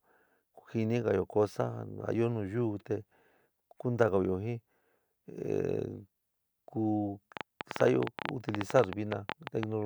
jɨnigayo cosa a ɨó nu yɨu te kuúntagayo jin ehh ku sa'ayo utilizar vina